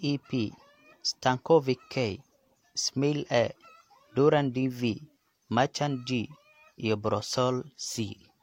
P, Stankovic K, Smail A, Durand DV, Marchand G, iyo Broussolle C.